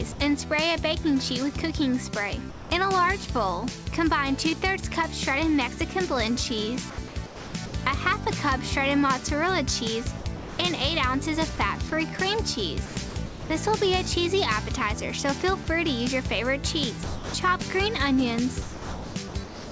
and spray a baking sheet with cooking spray. In a large bowl, combine 2 3 cup shredded Mexican blend cheese, a half a cup shredded mozzarella cheese, and 8 ounces of fat-free cream cheese. This will be a cheesy appetizer, so feel free to use your favorite cheese. Chop green onions,